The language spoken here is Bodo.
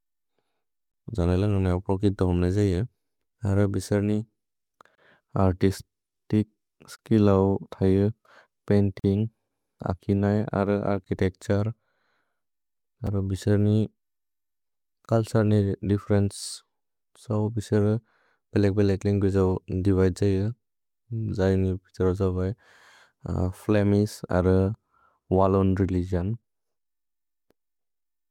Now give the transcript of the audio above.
त्सन एऔ प्रोकिदो हुम्ने जये, अर बिसेर्नि अर्तिस्तिच् स्किल्लौ थये, पैन्तिन्ग्। अकिनये, अर अर्छितेच्तुरे, अर बिसेर्नि कल्सर् नि दिफ्फेरेन्चे। सो बिसेर्नि बेलेग्-बेलेग् लन्गुअगे जओ दिवये जये, जये नु पितरो जओ द्वये। फ्लेमिश् अर वल्लून् रेलिगिओन्।